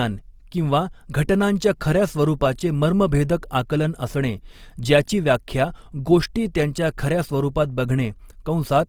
किंवा घटनांच्या खऱ्या स्वरूपाचे मर्मभेदक आकलन असणे, ज्याची व्याख्या 'गोष्टी त्यांच्या खऱ्या स्वरूपात बघणे' कंसात